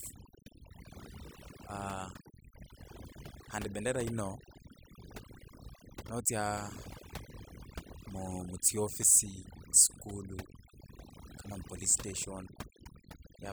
aaa khandi bendera yino notsya mu- mu mutsiofisi, mutsiskulu kama mupolice station ya